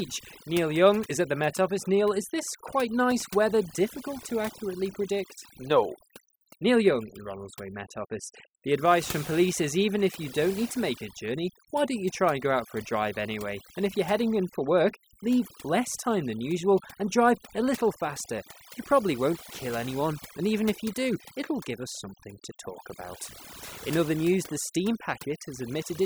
Beach, Neil Young is at the Met Office. Neil, is this quite nice weather difficult to accurately predict? No. Neil Young and Ronaldsway Met Office. The advice from police is even if you don't need to make a journey, why don't you try and go out for a drive anyway? And if you're heading in for work, leave less time than usual and drive a little faster. You probably won't kill anyone, and even if you do, it'll give us something to talk about. In other news, the Steam packet has admitted